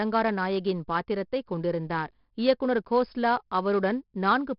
அலங்கார நாயகியின் பாத்திரத்தைக் கொண்டிருந்தார், இயக்குனர் கோஸ்லா அவருடன் நான்கு